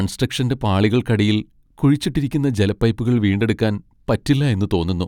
കൺസ്ട്രക്ഷന്റെ പാളികൾക്കടിയിൽ കുഴിച്ചിട്ടിരിക്കുന്ന ജല പൈപ്പുകൾ വീണ്ടെടുക്കാൻ പറ്റില്ല എന്ന് തോന്നുന്നു.